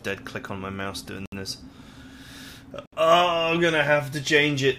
dead click on my mouse doing this. Oh, I'm gonna have to change it.